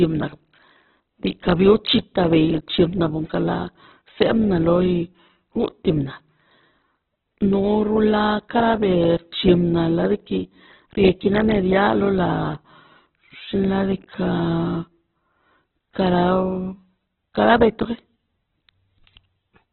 xchimna diikaꞌ blo chika bel na bchina luka lai semna loi utimna no rula kara be bchi na ladi ki dekara mia loi la xinladika kara kara betuki